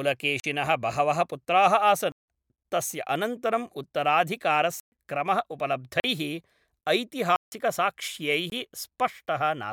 पुलकेशिनः बहवः पुत्राः आसन्, तस्य अनन्तरं उत्तराधिकारस्य क्रमः उपलब्धैः ऐतिहासिकसाक्ष्यैः स्पष्टः